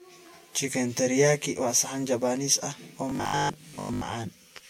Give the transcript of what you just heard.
Chicken Teriyaki waa saxan Japanese ah oo macaan oo macaan.